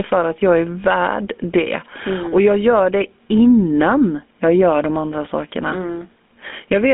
för att jag är värd det. Mm. Och jag gör det innan jag gör de andra sakerna. Mm. Jag vet